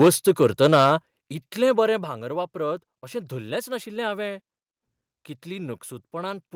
वस्त करतना इतलें बरें भांगर वापरत अशें धल्लेंच नाशिल्लें हावें. कितली नकसूदपणान